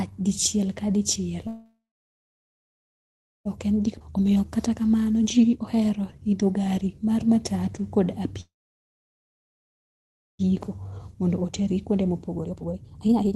dichiel ka dichiel. Ok en gik Omiyo kata kamano ji ohero idho gari mar matatu kod apiko mondo oteri kuonde mopogore opogore. Ahinya ahinya